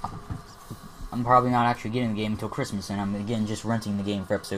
I'm probably not actually getting the game until Christmas, and I'm, again, just renting the game for episode